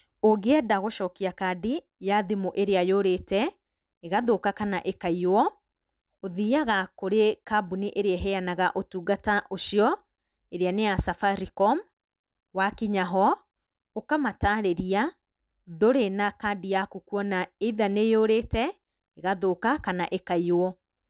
Ũngĩenda gũcokia kandi ya thimũ ĩrĩa yũrĩte, ĩgathũka kana ĩkaiywo, ũthiaga kũrĩ kambuni ĩrĩa ĩheanaga ũtungata ucio, ĩrĩa nĩ ya Safaricom. Wakinya ho, ũkamatarĩria ndũrĩ na kandi yaku kuona either nĩ yũrĩte, ĩgathũka kana ĩkaiywo.